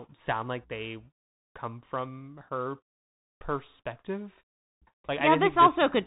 don't sound like they come from her perspective. Like, yeah, this, this also could